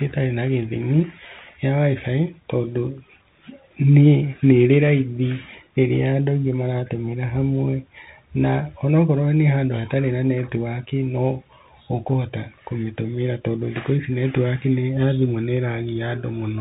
ĩtari na gĩthimi ya WIFI tondũ nĩ ĩrĩ raithi rĩrĩa andũ aingĩ maratũmĩra hamwe. Na ona akorwo nĩ handũ hatarĩ na netiwaki no ũkũhota kũmĩtũmĩra tondũ thikũ ici netiwaki ya thimũ nĩ ĩragia andũ mũno.